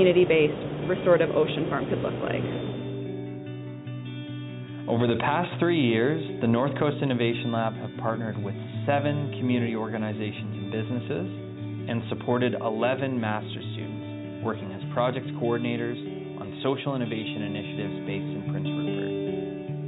community based restorative ocean farm could look like. Over the past three years, the North Coast Innovation Lab have partnered with seven community organizations and businesses and supported 11 master's students working as project coordinators on social innovation initiatives based in Prince Rupert.